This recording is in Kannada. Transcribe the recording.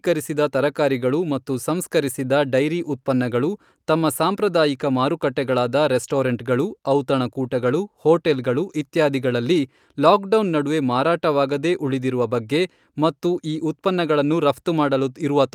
ತರಕಾರಿಗಳು ಮತ್ತು ಸಂಸ್ಕರಿಸಿದ ಡೈರಿ ಉತ್ಪನ್ನಗಳು ತಮ್ಮ ಸಾಂಪ್ರದಾಯಿಕ ಮಾರುಕಟ್ಟೆಗಳಾದ ರೆಸ್ಟೋರೆಂಟ್ಗಳು, ಔತಣಕೂಟಗಳು, ಹೋಟೆಲ್ಗಳು ಇತ್ಯಾದಿಗಳಲ್ಲಿ ಲಾಕ್ಡೌನ್ ನಡುವೆ ಮಾರಾಟವಾಗದೇ ಉಳಿದಿರುವ ಬಗ್ಗೆ ಮತ್ತು ಈ ಉತ್ಪನ್ನಗಳನ್ನು ರಫ್ತು ಮಾಡಲು ಇರುವ